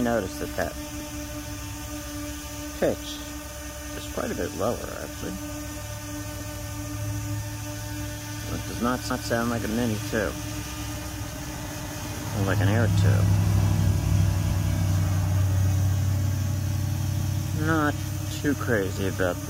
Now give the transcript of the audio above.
notice that that pitch is quite a bit lower, actually. it does not sound like a Mini 2. Or like an Air 2. Not too crazy about the